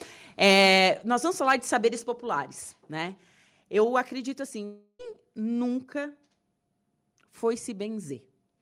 É, nós vamos falar de saberes populares, né? Eu acredito assim, quem nunca foi se benzer?